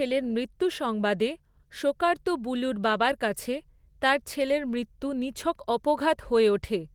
ছেলের মৃত্যুসংবাদে, শোকার্ত বুলুর বাবার কাছে, তার ছেলের মৃত্যু নিছক অপঘাত হয়ে ওঠে।